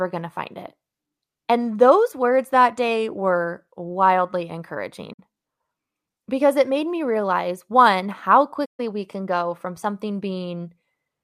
going to find it. And those words that day were wildly encouraging because it made me realize one, how quickly we can go from something being